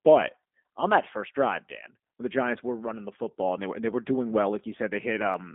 But on that first drive, Dan, the Giants were running the football and they were and they were doing well. Like you said, they hit um